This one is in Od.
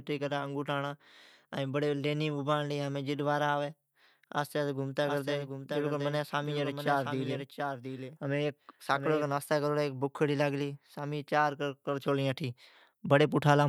کرا اٹھو سگنیچر کرا اٹھو سگنیچر کرا اٹھو انگوٹھا ھڑان۔ لینیم ابھاڑلا منین جھڑو کر سامیجی چار ھتی گلی۔ بکھ بھی ایڑی لاگلی ھتی ارین